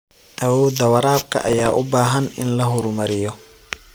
Awoodda waraabka ayaa u baahan in la horumariyo.